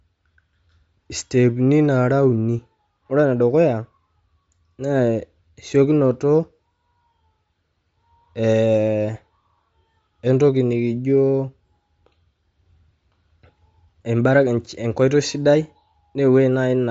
steepni naara uni, ore ne dukuya naa esikunoto, entoki nikijo enkoitoi sidai neuwo nai